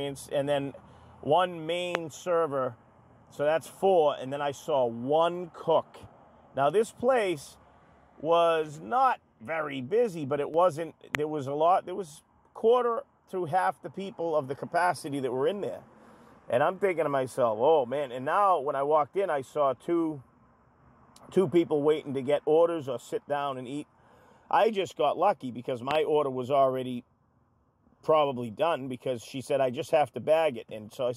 and then one main server. So that's four. And then I saw one cook. Now, this place was not very busy, but it wasn't, there was a lot, there was quarter through half the people of the capacity that were in there. And I'm thinking to myself, oh man. And now when I walked in, I saw two, two people waiting to get orders or sit down and eat. I just got lucky because my order was already probably done because she said, I just have to bag it. And so I